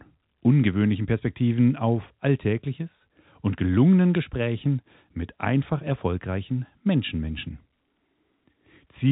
ungewöhnlichen Perspektiven auf Alltägliches und gelungenen Gesprächen mit einfach erfolgreichen Menschenmenschen. Ziel